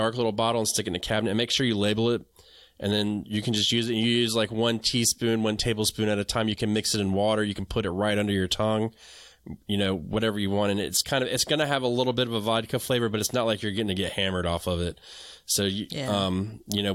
little bottle and stick it in a cabinet and make sure you label it and then you can just use it you use like one teaspoon one tablespoon at a time you can mix it in water you can put it right under your tongue you know whatever you want and it's kind of it's going to have a little bit of a vodka flavor but it's not like you're going to get hammered off of it so you, yeah. um you know